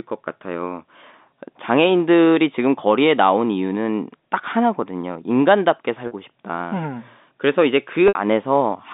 것 같아요. 장애인들이 지금 거리에 나온 이유는 딱 하나거든요. 인간답게 살고 싶다. 음. 그래서 이제 그 안에서